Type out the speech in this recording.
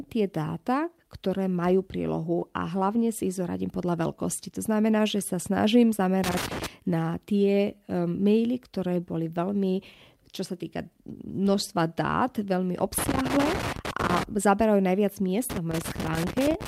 tie dáta, ktoré majú prílohu a hlavne si ich zoradím podľa veľkosti. To znamená, že sa snažím zamerať na tie e, maily, ktoré boli veľmi čo sa týka množstva dát, veľmi obsiahle a zaberajú najviac miesta v mojej schránke a